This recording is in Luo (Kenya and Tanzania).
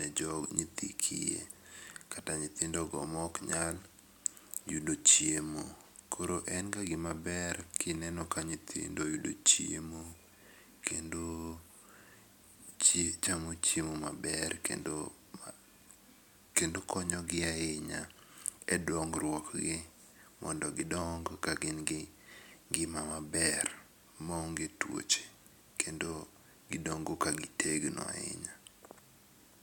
ne nyithi kiye kata nyithindogo ma ok nyal yudo chiemo, koro en ga gimaber ka iyudo ka nyithindo yudo chiemo kendo chamo chiemo maber kendo, kendo konyogi ahinya e dongruok gi mondo gidong ka gin gi ng'ima maber maonge tuoche kendo gidongo ka gi tegno ahinya